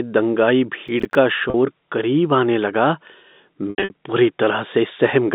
दंगाई भीड़ का शोर करीब आने लगा, मैं बुरी तरह से सहम